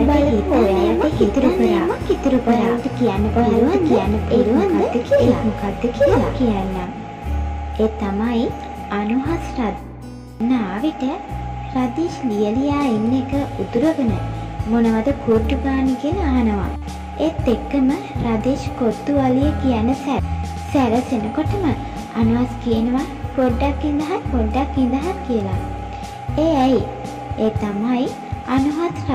බලපු ඔයාලට හිතන්න යමක් ඉතුරු කරා. ඔයාලට කියන්න පුළුවන්ද ඒත් මොකක්ද කියලා. මම කියන්න. ඒ තමයි අනුහස් රත් නාවිට රදිශ් ලියලියා එන්න එක උතුරගෙන මොනවද කොට්ටු ගානි කියලා අහනවා. ඒත් එක්කම රදේශ් කොත්තු වලිය කියන සැ සැරසෙනකොටම අනුවස් කියනවා පොඩ්ඩක් ඉඳහත් පොඩ්ඩක් ඉඳහත් කියලා. ඒ ඇයි ඒ තමයි අනුහත්